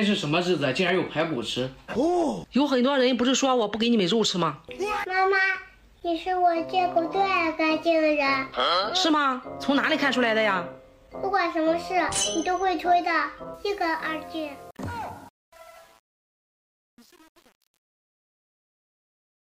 是什么日子竟然有排骨吃！哦，有很多人不是说我不给你们肉吃吗？妈妈，你是我见过最爱干净的人，是吗？从哪里看出来的呀？不管什么事，你都会推的一干二净。你是不是不想吃啊？啊，